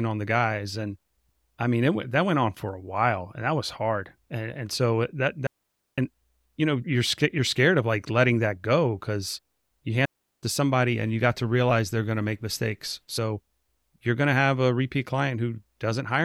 on the guys. And I mean, it w- that went on for a while, and that was hard. And, and so that that and you know, you're sc- you're scared of like letting that go because you hand to somebody, and you got to realize they're going to make mistakes. So you're going to have a repeat client who doesn't hire